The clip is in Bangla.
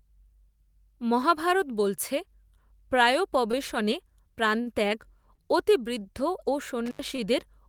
মহাভারত বলছে, প্রায়োপবেশনে প্রাণত্যাগ, অতি বৃদ্ধ, ও সন্ন্যাসীদের,